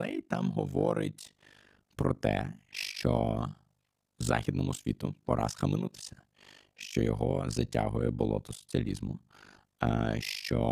там говорить про те, що західному світу пора схаменутися, що його затягує болото соціалізму, е, що